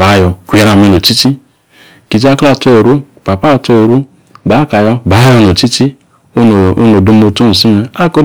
ayo, kwieru ame̱ notsitsi. Ki izakike atso yieru, papo̱o̱ atso yieru baka yo, ba ayo notsitsi onodemotsi ong si me̱. Aki